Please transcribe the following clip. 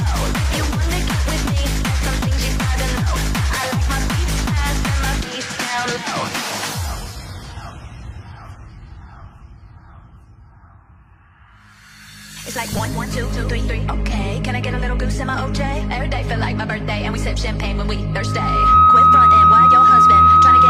It's like one, one, two, two, three, three, okay Can I get a little goose in my OJ? Every day feel like my birthday And we sip champagne when we Thursday. Quit frontin', why your husband? trying to get